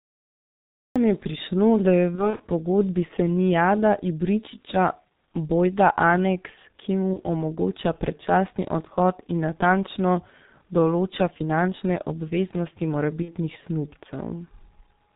nam je prišlo, da je v pogodbi Senijada Ibričića bojda aneks, ki mu omogoča predčasni odhod in natančno določa finančne obveznosti morebitnih snubcev.